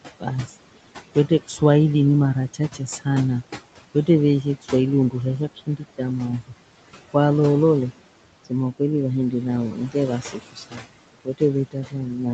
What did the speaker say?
baasi kwetre kiswahili ni mara chache sanaa kwetre veeshi kiswahili undusha sha kihindi cha mwao fo kwaloolo le kusemakweli vahindi ngevasifu sana kwetre vetra kuna-